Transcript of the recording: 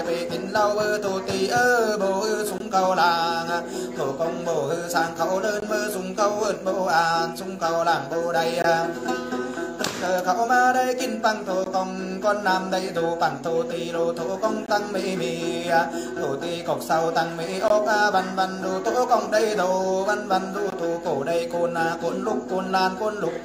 bay kín lau ơ thủ tì ơ bố ơ sung cầu làng thổ công bố ơ sang khẩu lớn mơ sung cầu ơn bố an súng cầu làng bố đây à thờ khảo ma đây kinh bằng thổ công con nam đây thủ bằng thổ tỳ đồ thổ công tăng mỹ mì thổ tỳ cọc sau tăng mỹ ốc a văn văn đồ thổ công đây đồ văn văn đồ thủ cổ đây côn a côn lúc côn lan côn lúc